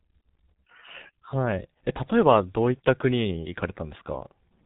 はい。え、例えばどういった国に行かれたんですか